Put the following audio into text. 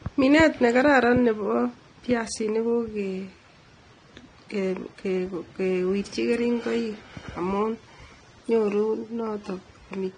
Minet ne kararan nebo piasinik ko kewirchi keringoik amun nyoru notok